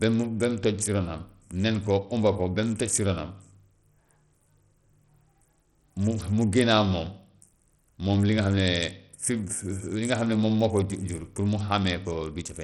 Ba mu ba mu toj si ronam, mu nen ko ëmba ko ba mu toj si ronam, mu mu génna ak moom moom li nga xam ne fi li nga xam ne moom moo ko ju- jur pour mou xàmmee ko du jafe